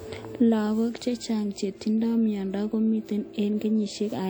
lagok chechang che tindoi mioni ko meitos ing kenyishek